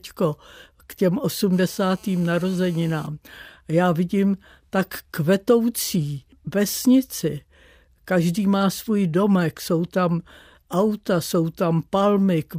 teďko k těm 80. narozeninám. Já vidím tak kvetoucí vesnici. Každý má svůj domek, jsou tam auta, jsou tam palmy,